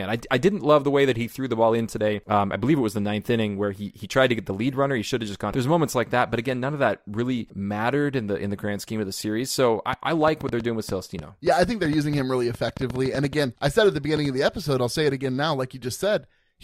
I, I didn't love the way that he threw the ball in today. Um, I believe it was the ninth inning where he he tried to get the lead runner. He should have just gone there's moments like that, but again, none of that really mattered in the in the grand scheme of the series. So I, I like what they're doing with Celestino. Yeah, I think they're using him really effectively. And again, I said at the beginning of the episode, I'll say it again now, like you just said,